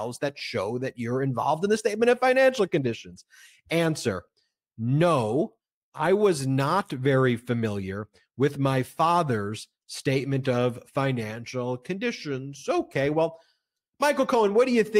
that show that you're involved in the statement of financial conditions? Answer No, I was not very familiar with my father's statement of financial conditions. Okay, well, Michael Cohen, what do you think